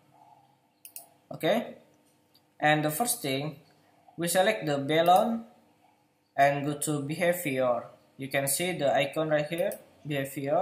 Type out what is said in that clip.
okay and the first thing We select the balloon and go to behavior. You can see the icon right here, behavior.